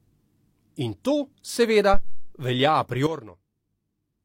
In to, seveda, velja apriorno!